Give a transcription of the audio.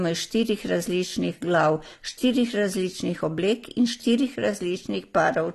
iz štirih različnih glav, štirih različnih oblek in štirih različnih parov